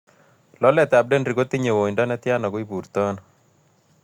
Loletap denri kotinye woindone tyan ago ibuurto ano